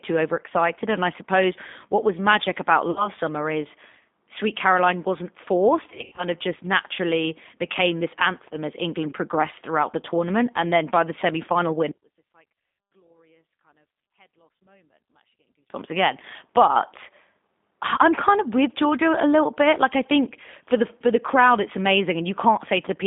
too overexcited. And I suppose what was magic about last summer is. Sweet Caroline wasn't forced. It kind of just naturally became this anthem as England progressed throughout the tournament. And then by the semi final win, it was this like glorious kind of head loss moment. I'm actually getting goosebumps again. But I'm kind of with Georgia a little bit. Like I think for the for the crowd, it's amazing, and you can't say to the